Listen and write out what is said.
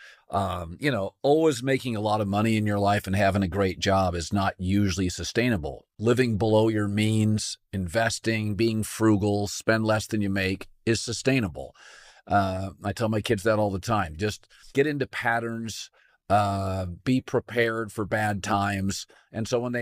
Um, you know, always making a lot of money in your life and having a great job is not usually sustainable. Living below your means, investing, being frugal, spend less than you make is sustainable. Uh, I tell my kids that all the time. Just get into patterns, uh, be prepared for bad times. And so when they